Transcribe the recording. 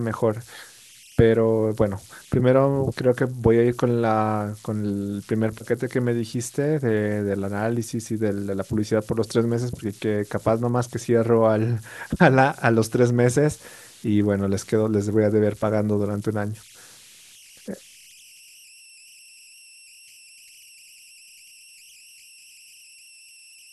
mejor. Pero bueno, primero creo que voy a ir con la, con el primer paquete que me dijiste de- del análisis y del- de la publicidad por los tres meses, porque que capaz nomás que cierro al, a la- a los tres meses y bueno, les quedo, les voy a deber pagando durante un año.